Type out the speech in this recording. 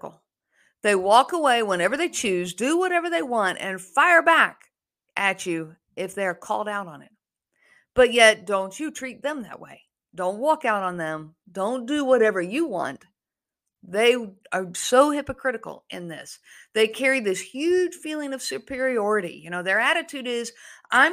They walk away whenever they choose, do whatever they want, and fire back at you if they are called out on it. But yet, don't you treat them that way. Don't walk out on them. Don't do whatever you want. They are so hypocritical in this. They carry this huge feeling of superiority. You know, their attitude is, I'm